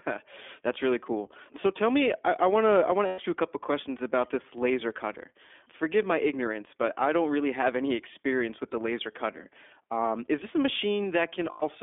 That's really cool. So tell me, I, I, wanna I wanna you a couple questions about this laser cutter. Forgive my ignorance, but I don't really have any experience with the laser cutter. Um, is this a machine that can